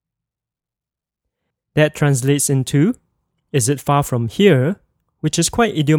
That translates into Is it far from here? which is quite